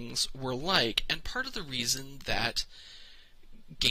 things were like, and part of the reason that games